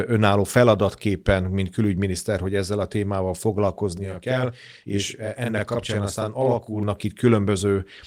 önálló feladatképpen, mint külügyminiszter, hogy ezzel a témával foglalkoznia kell, és e, ennek ennek kapcsán aztán alakulnak itt különböző,